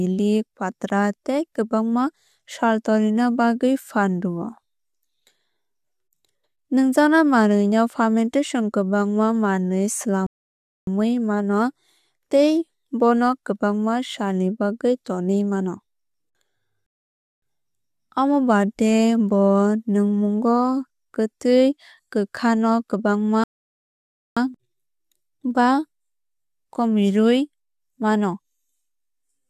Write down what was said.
milik pathra tei kwbangma sal tonina bagwui fan rwu o. Nwngjaknai manwui no fermentation kwbangma manwui swlamwui mano tei bono kwbangma sal ni bagui tonoi mano. Amo baade bo nwngmungo kwtui kwkha no kwbangma ba komirwui mano.